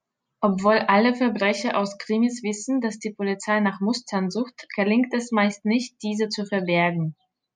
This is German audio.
Obwohl alle Verbrecher aus Krimis wissen, dass die Polizei nach Mustern sucht, gelingt es meist nicht, diese zu verbergen.